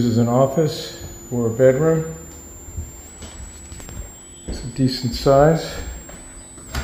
as an office or a bedroom decent size.